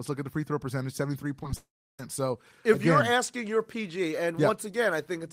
let's look at the free throw percentage, 73.6%. So if again, you're asking your PG, and yeah. once again, I think it's